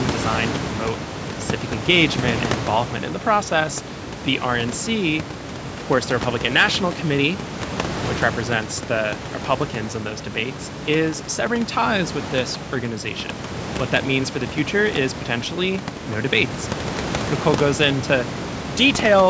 designed to promote civic engagement and involvement in the process. The RNC, of course, the Republican National Committee, which represents the Republicans in those debates, is severing ties with this organization. What that means for the future is potentially no debates. Nicole goes into details